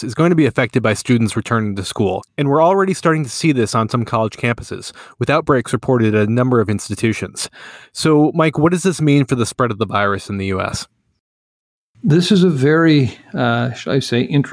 is going to be affected by students returning to school, and we're already starting to see this on some college campuses, with outbreaks reported at a number of institutions. So, Mike, what does this mean for the spread of the virus in the US? This is a very, uh, should I say,